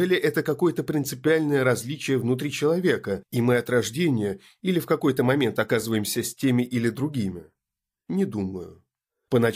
это какое-то принципиальное различие внутри человека, и мы от рождения или в какой-то момент оказываемся с теми или другими? Не думаю. Поначалу